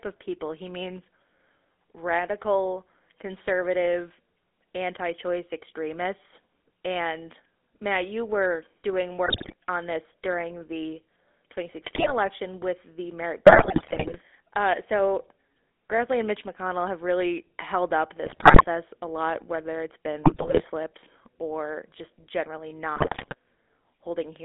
of people, he means radical, conservative, anti choice extremists. And Matt, you were doing work on this during the 2016 election with the Merrick Garland thing. Uh, so Grassley and Mitch McConnell have really held up this process a lot, whether it's been blue slips or just generally not holding